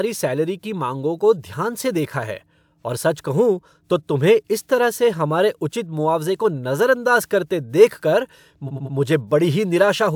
salary की माँगों को ध्यान से देखा है, और सच कहूँ तो, तुम्हें इस तरह से हमारे उचित मुआवज़े को नज़रअंदाज़ करते देखकर मुझे बड़ी ही निराशा